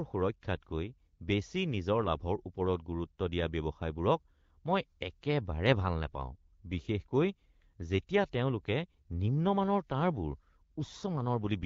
সুৰক্ষাতকৈ বেছি নিজৰ লাভৰ ওপৰত গুৰুত্ব দিয়া ব্যৱসায়বোৰক মই একেবাৰে ভাল নাপাওঁ বিশেষকৈ যেতিয়া তেওঁলোকে নিম্নমানৰ তাঁৰবোৰ উচ্চ-মানৰ বুলি